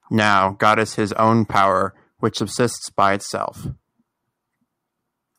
Now, God is His own power which subsists by itself.